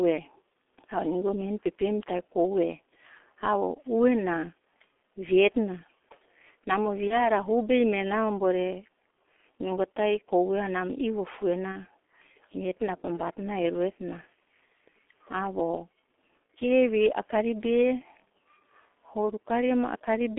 avo nungo meni pepemi ta kogue avo ue na hie to na namo hi ara hu be miha nungo ta kogue namo ivo ufu ena mireto na pamba eru ena avo ke evi akari be horukari amo akari